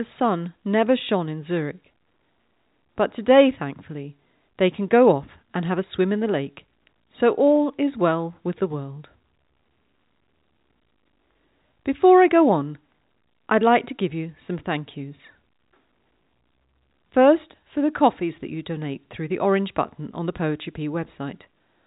sun never shone in Zurich. But today, thankfully, they can go off and have a swim in the lake, so all is well with the world. Before I go on, I'd like to give you some thank yous. First, for the coffees that you donate through the orange button on the Poetry Pea website.